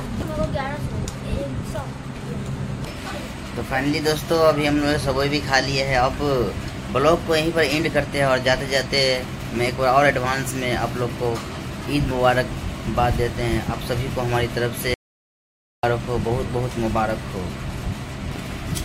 तो फाइनली दोस्तों अभी हम लोग सबोई भी खा लिए है अब ब्लॉग को यहीं पर एंड करते हैं और जाते जाते मैं एक बार और एडवांस में आप लोग को ईद मुबारकबाद देते हैं आप सभी को हमारी तरफ से मुबारक हो बहुत बहुत मुबारक हो